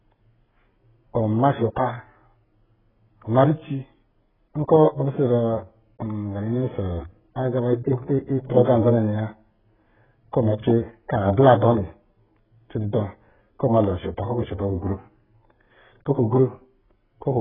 wɔ ma shɔpa, ma rici, nkɔ pisɛ izɔrɔ nnɛ ɔsɔ̄ aga ba itrɔ aga an zannɛ nnɛ wa, kɔ̄ macwɛ kɔ̄ abla dɔ̄ nnɛ, cwe dudɔ kɔma lo nshopa kɔ̄ gɔ shopa gɔ gru, kɔ̄ gɔ